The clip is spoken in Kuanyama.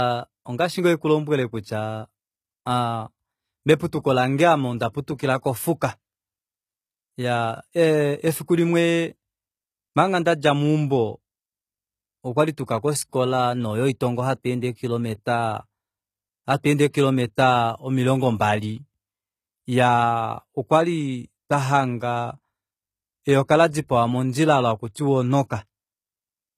ongashi ngoo haikulombwele kutya meputuko lange ame ondaputukila kofuka iyaa ee efikulimwe omanga dadja meumbo okwali twayuka kofikola oyo nee haitongo hatweende eekilometer omilongo mbali iyaa okwali twahanga eyoka ladipawa mondjila olo hakutiwa onoka